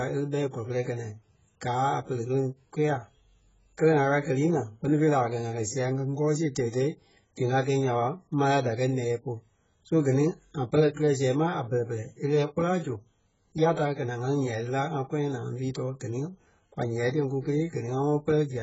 e lí bɛi kɔlɔ pɛrɛ e kɛ̀ naa. Gaa a pere kèreŋ kôya kɛlɛ ŋá káa kɛ́ li naa kpɛ́ni fêi la a kɛ̀ ŋá kɛ́ sia ŋ́gɛ ŋ́gɔɔ siɣe tɛi-tɛ́i zɛŋ a ŋ́gɛ nya ɓa ḿarâŋ díkɛ ńɛɛ polu. So gɛ ni ŋa pɛlɛ kírɛ siɣei ma a bɛlɛ-bɛlɛ a lɛ́ɛ kpɔ́ la zu yá ta a kɛ̀ naa ŋa lí ǹyai ti la ŋa kɔyan naa ŋá ḿvi too. Gɛ ni kwa ǹyai tîyeŋ kúkelee gɛ ni ŋá ŋɔnɔ pere ziɣe